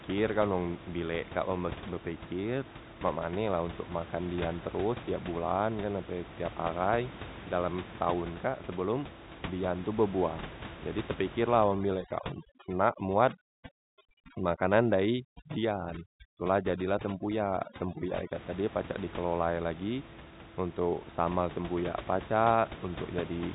kan wong bilek kak wong be bepikir mak mane la ntok makan dian teros tiap bulan kan ape tiap ahai dalam setaon kak sebelom dian tu beboah, jadi tepikir la wong bilek kak on nak moat makanan dayi dian, tu la jadi la tempuyak. Tempuyak e kak tadi pacak dikelola e lagi ontok samal tempuyak pacak, ontok jadi